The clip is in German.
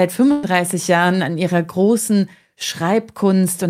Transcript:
35 Jahren an ihrer großen Schreibkunst und